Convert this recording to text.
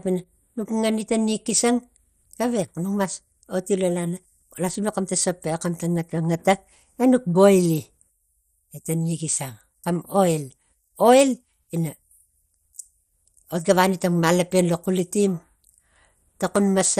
nuk ngani tang nik xisang gavex nuk mas oti la lana lasinuki xamtang sopen xamtang ngata ngata enuk boili e ta nik gi sang xam oil oil ot gavani tang malapan lo xulutim tokom masax